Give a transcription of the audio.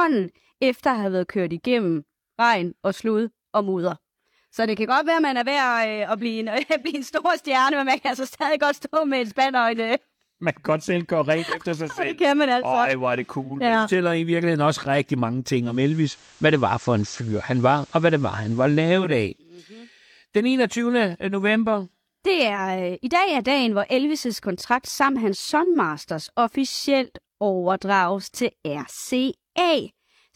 hånden, efter at have været kørt igennem regn og slud og mudder. Så det kan godt være, at man er ved at, øh, at blive, en, øh, blive en stor stjerne, men man kan altså stadig godt stå med en spand og en... Øh. Man kan godt selv gå rent efter sig selv. det kan man altså. Ej, hvor er det cool. Ja. Det fortæller i virkeligheden også rigtig mange ting om Elvis. Hvad det var for en fyr han var, og hvad det var, han var lavet af. Mm-hmm. Den 21. Øh, november det er øh, i dag er dagen, hvor Elvis' kontrakt med hans Sunmasters officielt overdrages til RCA.